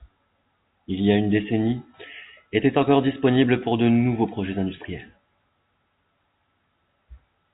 Il y a une décennie, étaient encore disponibles pour de nouveaux projets industriels.